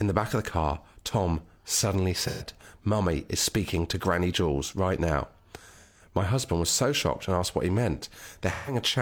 in the back of the car, Tom suddenly said, Mummy is speaking to Granny Jules right now. My husband was so shocked and asked what he meant. They're a chat,